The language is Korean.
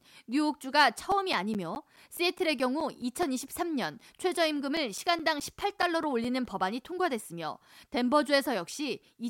뉴욕주가 처음이 아니며 시애틀의 경우 2023년 최저임금을 시간당 18달러로 올리는 법안이 통과됐으며 덴버주에서 역시